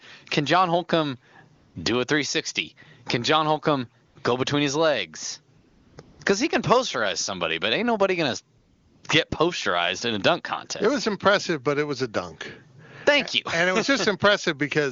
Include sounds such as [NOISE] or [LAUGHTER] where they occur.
can John Holcomb do a 360? Can John Holcomb go between his legs? Because he can posterize somebody, but ain't nobody gonna get posterized in a dunk contest. It was impressive, but it was a dunk. Thank you. and it was just [LAUGHS] impressive because